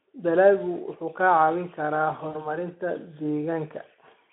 Dalaggu wuxuu kaa caawin karaa horumarinta deegaanka.